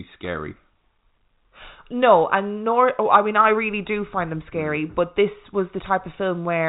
scary. No, and nor oh, I mean I really do find them scary, mm. but this was the type of film where